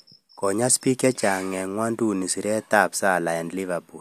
Konyas pik chechang en ngwonduni siret ap salah e Liverpool.